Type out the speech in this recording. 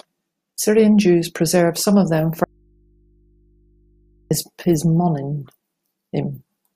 Syrian Jews preserve some of them for as pizmonim.